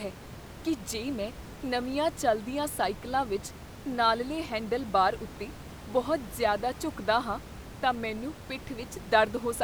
ਹੈ ਕੀ ਜੇ ਮੈਂ ਨਵੀਆਂ ਚੱਲਦੀਆਂ ਸਾਈਕਲਾਂ ਵਿੱਚ ਨਾਲਲੇ ਹੈਂਡਲਬਾਰ ਉੱਤੇ ਬਹੁਤ ਜ਼ਿਆਦਾ ਝੁਕਦਾ ਹਾਂ ਤਾਂ ਮੈਨੂੰ ਪਿੱਠ ਵਿਚ ਦਰਦ ਹੋ